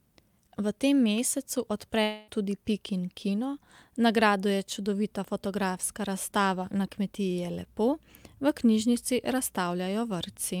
V tem mesecu odpremo tudi Pikin kino, na gradu je čudovita fotografska razstava Na kmetiji je lepo, v knjižnici razstavljajo vrtci.